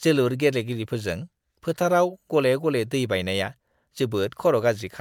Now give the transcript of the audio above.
जोलुर गेलेगिरिफोरजों फोथारआव गले-गले दैबायनाया जोबोद खर' गाज्रि